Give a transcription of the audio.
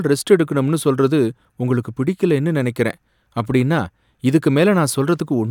Rest எடுக்கணும்னு சொல்றது உங்களுக்கு பிடிக்கலைன்னு நினைக்குறேன். அப்படின்னா, இதுக்கு மேல நான் சொல்றதுக்கு